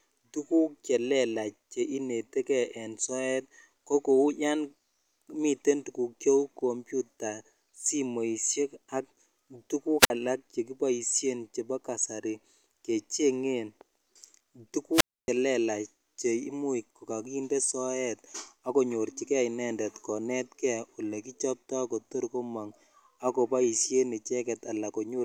tuguuk chelelach cheinetegee en soeet ko kouu yaan komiten tuguuk cheuu kompyuta, simoisheek ak tuguuk alak chegiboisheen chebo kasari kecheng'een tuguul chelelach cheimuch kogaginde soeet ak konyorchigee inendeet koneet gee elegichoptoo kotor komong ak koboisheen ichegeet anan